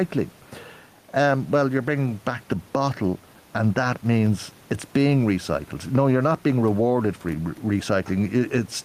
Um, well, you're bringing back the bottle, and that means it's being recycled. No, you're not being rewarded for re- recycling. It's